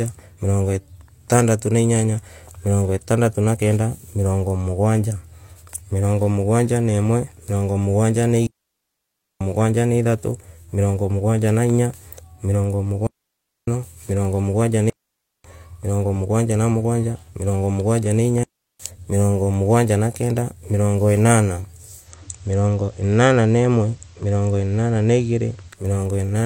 mirongo itandatu na inyanya mirongo itandatu na kenda. mirongo mugwanja. Mirongo mugwanja na imwe. mirongo mugwanja na mugwanja na ithatu mirongo mugwanja na inya mirongo mugwanja ithano mirongo mugwanja na mirongo mugwanja na mugwanja mirongo mugwanja na inyanya mirongo inana na igiri mirongo inana